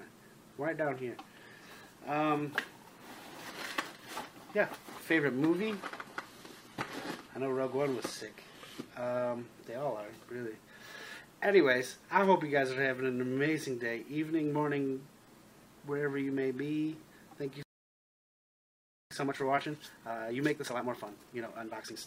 I? Right down here. Um, yeah, favorite movie? I know Rogue One was sick. Um, they all are, really. Anyways, I hope you guys are having an amazing day, evening, morning, wherever you may be. Thank you so much for watching. Uh, you make this a lot more fun, you know, unboxing